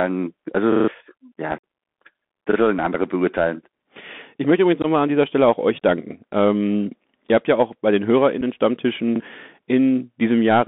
kein, also ja, das sollen andere beurteilen. Ich möchte übrigens nochmal an dieser Stelle auch euch danken. Ähm, ihr habt ja auch bei den HörerInnen-Stammtischen in diesem Jahr